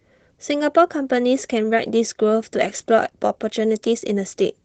Singapore companies can ride this growth to explore opportunities in the state